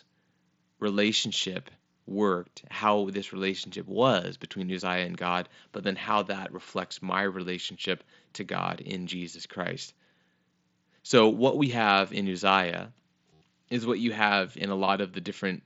relationship worked, how this relationship was between Uzziah and God, but then how that reflects my relationship to God in Jesus Christ. So what we have in Uzziah is what you have in a lot of the different